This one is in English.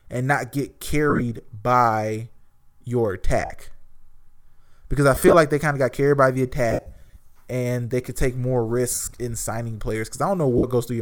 and not get carried by your attack. Because I feel like they kind of got carried by the attack and they could take more risk in signing players. Because I don't know what goes through your